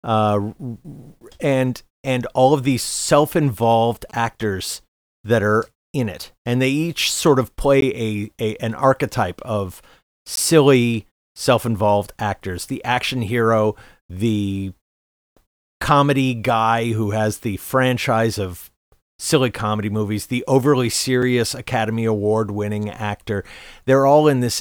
uh, and and all of these self-involved actors that are in it, and they each sort of play a, a an archetype of silly, self-involved actors. The action hero the comedy guy who has the franchise of silly comedy movies, the overly serious Academy Award winning actor. They're all in this